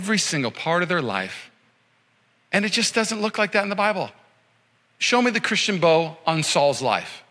every single part of their life, and it just doesn't look like that in the Bible. Show me the Christian bow on Saul's life.